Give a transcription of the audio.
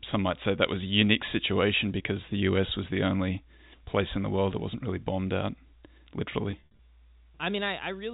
some might say that was a unique situation because the US was the only place in the world that wasn't really bombed out, literally. I mean, I, I really